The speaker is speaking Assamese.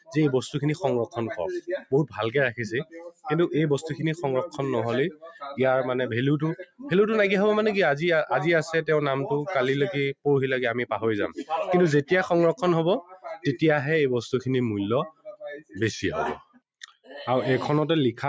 যে এই বস্তুখিনি সংৰক্ষণ কৰক বহুত ভালকৈ ৰাখিছে কিন্তু এই বস্তুখিনি সংৰক্ষণ নহ'লে ইয়াৰ মানে ভেলুটো ভেলুটো নাইকিয়া হ'ব মানে কি আজি আজি আছে তেওঁৰ নামটো কালিলৈকে পৰহিলৈকে আমি পাহৰি যাম কিন্তু যেতিয়া সংৰক্ষণ হ'ব তেতিয়াহে এই বস্তুখিনিৰ মূল্য বেছি হ'ব আৰু এইখনতে লিখা